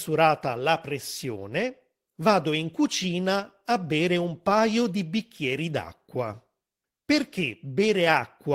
misurata la pressione, vado in cucina a bere un paio di bicchieri d'acqua. Perché bere acqua